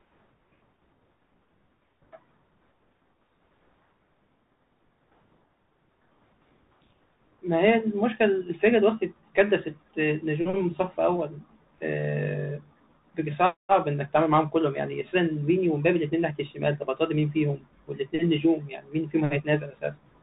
ما هي المشكله الفرقه دلوقتي اتكدست نجوم صف اول آه، صعب انك تتعامل معاهم كلهم يعني اساسا فيني ومبابي الاثنين ناحيه الشمال طب هتقعد مين فيهم والاثنين نجوم يعني مين فيهم هيتنازل اساسا